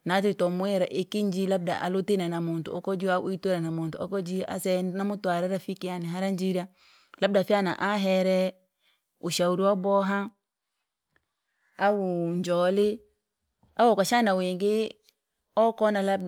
natiretomuwira iki njii labda alutine na muntu oko jiyo au itwire na muntu uko jiyo aseye namtwarire rafiki yani hara njia, labda fyana anhere, ushauri waboha, au njoli, au wakasharia wingi, okona labda